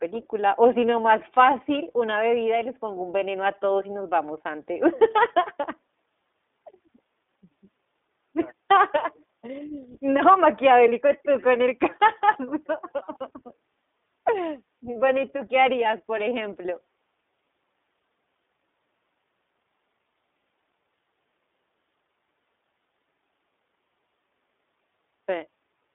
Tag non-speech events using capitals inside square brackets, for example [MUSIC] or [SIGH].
película, o si no, más fácil, una bebida y les pongo un veneno a todos y nos vamos antes. [LAUGHS] No, maquiavélico tú con el caso. [LAUGHS] Bueno, ¿y tú qué harías, por ejemplo? Sí.